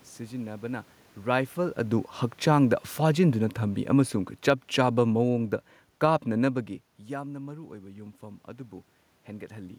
ꯁꯤꯖꯤꯟꯅꯕꯅ ꯔꯥꯏꯐꯜ ꯑꯗꯨ ꯍꯛꯆꯥꯡꯗ ꯐꯥꯖꯤꯟꯗꯨꯅ ꯊꯝꯃꯤ ꯑꯃꯁꯨꯡ ꯆꯞ ꯆꯥꯕ ꯃꯑꯣꯡꯗ ꯀꯥꯞꯅꯅꯕꯒꯤ ꯌꯥꯝꯅ ꯃꯔꯨ ꯑꯣꯏꯕ ꯌꯨꯝꯐꯝ ꯑꯗꯨꯕꯨ ꯍꯦꯟꯒꯠꯍꯜꯂꯤ꯫